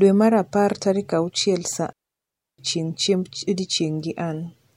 dwe mar apar tarik achiel saa odiechieng chiembo odieching gi ann